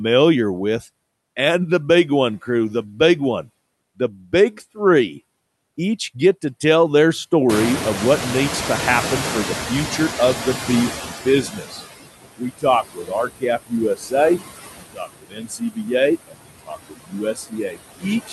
familiar with and the big one crew, the big one. The big 3 each get to tell their story of what needs to happen for the future of the beef business. We talk with R-CALF USA, we talk with NCBA, and we talk with USCA. Each